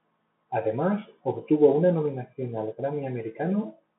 Además obtuvo una nominación al Grammy americano